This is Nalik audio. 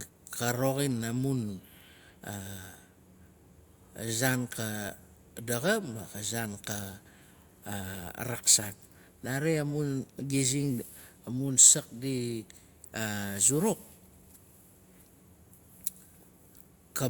ka roxin a zaan ka daxa ma zaan ka raksaat. Nare amun. gizing amun sak di